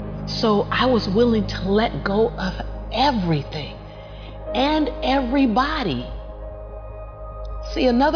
So I was willing to let go of everything and everybody. See, another